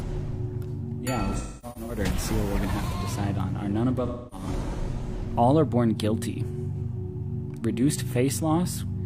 yeah, let's do Law and Order and see what we're gonna have decide on are none above All are born guilty. Reduced face loss.